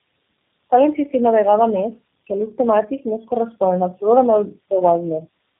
Cal insistir una vegada més que l'ús temàtic no es correspon en absolut amb el de Wagner.